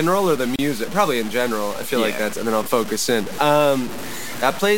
general or the music? Probably in general. I feel yeah. like that's. I mean, I'll focus in. Um, that place